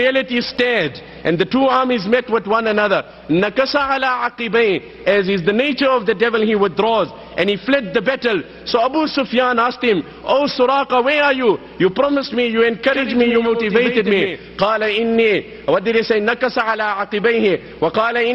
reality stared and the two armies met with one another, Nakasa ala aqibay, as is the nature of the devil, he withdraws and he fled the battle. So Abu Sufyan asked him, O oh, Suraqa, where are you? You promised me, you encouraged me, you motivated me. قال إني what did he say نكس على He وقال